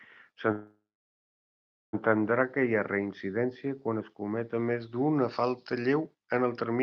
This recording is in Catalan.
S'entendrà que hi ha reincidència quan es cometa més d'una falta lleu en el